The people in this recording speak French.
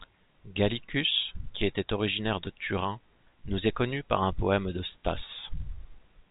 Gallicus, qui était originaire de Turin, nous est connu par un poème de Stace.